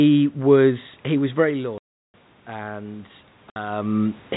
he was he was very loyal and. Um,